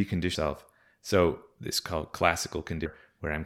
reconditioning myself. So this called classical conditioning where where I'm